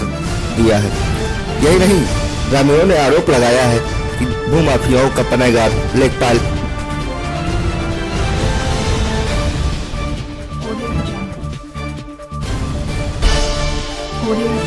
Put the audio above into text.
दिया है यही नहीं ग्रामीणों ने आरोप लगाया है कि माफियाओं का पनागार लेखपाल